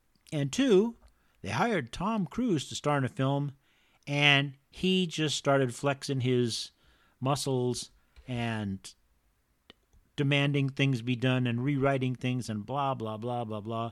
And two, they hired Tom Cruise to star in a film and he just started flexing his muscles and demanding things be done and rewriting things and blah blah blah blah blah